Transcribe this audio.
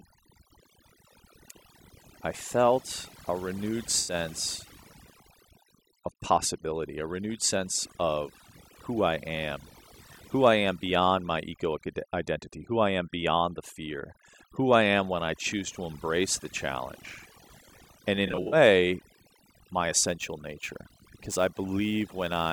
I felt a renewed sense of possibility, a renewed sense of who I am, who I am beyond my egoic identity, who I am beyond the fear, who I am when I choose to embrace the challenge. And in a way, my essential nature, because I believe when I